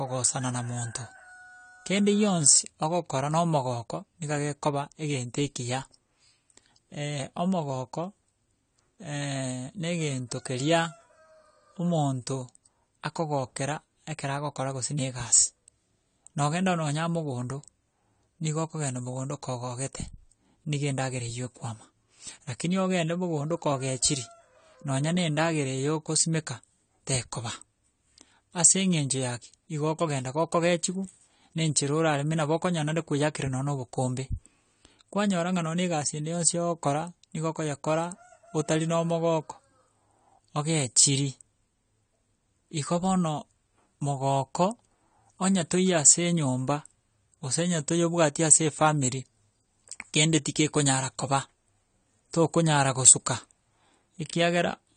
kogosana na monto. Kende gionsi, ogokora na omogoko, niga gekoba egento ekiya omogoko na egento keria omonto akogokera ekere agokora gose na egasi. Na ogenda nonya mogondo niga okogenda mogondo kogogete niga endagera eywo ekwama. Lakini ogende mogondo kogechiri, nonya na endagera okosimeka, tekoba, ase eng'encho ya ki igo okogenda gokogechiwa nenchera orareme nabo okonyora naende kweyakire no obokombe. Kwanyora ng'a no ne egasi ende yonsi ogokora, nigo okonyekora otari na omogoko. ogechirie. Igo bono mogoko, onye toiyo ase enyomba gose onye toyebwati ase efamiri, kende tikekonyara koba. tokonyara gosuka ekiagera